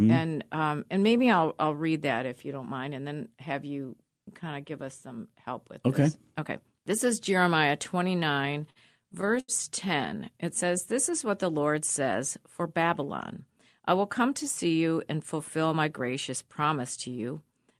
and um, and maybe I'll I'll read that if you don't mind, and then have you kind of give us some help with okay. This. Okay. This is Jeremiah 29, verse 10. It says, "This is what the Lord says for Babylon: I will come to see you and fulfill my gracious promise to you."